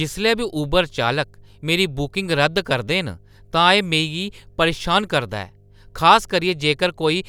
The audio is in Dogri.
जिसलै बी ऊबर चालक मेरी बुकिंग रद्द करदे न तां एह् मिगी परेशान करदा ऐ, खास करियै जेकर कोई